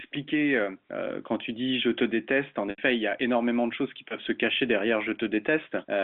expliquer, euh, euh, quand tu dis je te déteste, en effet, il y a énormément de choses qui peuvent se cacher derrière je te déteste,